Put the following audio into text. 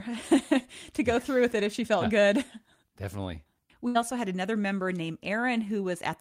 to go through with it if she felt good. Definitely. We also had another member named Erin who was at